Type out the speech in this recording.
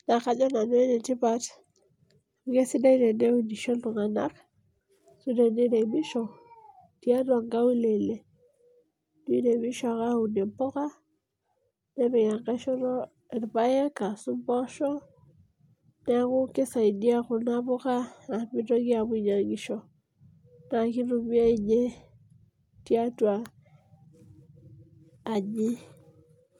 naa kajo nanu enetipat, kesidai teneunisho iltung'anak, ashu teniremisho, tiatua nkaulele. Niremisho ake aun impuka, nepik enkae shoto irpaek asu mpoosho, neeku kisaidia kuna puka amu mitoki apuo ainyang'isho. Na kitumiai inye tiatua aji.